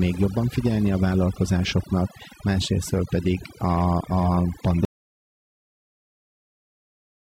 még jobban figyelni a vállalkozásoknak, másrésztől pedig a, a pandémia